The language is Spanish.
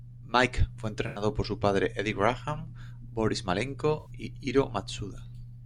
Mike fue entrenado por su padre Eddie Graham, Boris Malenko y Hiro Matsuda.